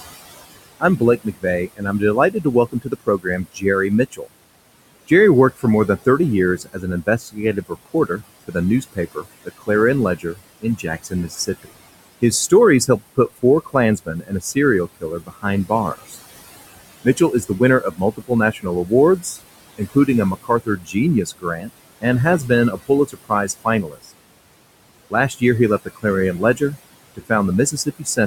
I'm Blake McVeigh, and I'm delighted to welcome to the program Jerry Mitchell. Jerry worked for more than 30 years as an investigative reporter for the newspaper The Clarion Ledger in Jackson, Mississippi. His stories helped put four Klansmen and a serial killer behind bars. Mitchell is the winner of multiple national awards, including a MacArthur Genius Grant, and has been a Pulitzer Prize finalist. Last year, he left the Clarion Ledger to found the Mississippi Center